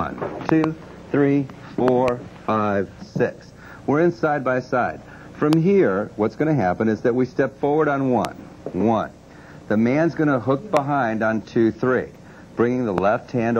two, three, four, five, six. We're in side by side. From here, what's going to happen is that we step forward on one, one, the man's going to hook behind on two, three, bringing the left hand